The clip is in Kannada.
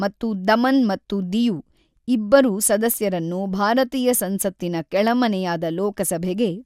ಮತ್ತು ದಮನ್ ಮತ್ತು ದಿಯು ಇಬ್ಬರು ಸದಸ್ಯರನ್ನು ಭಾರತೀಯ ಸಂಸತ್ತಿನ ಕೆಳಮನೆಯಾದ ಲೋಕಸಭೆಗೆ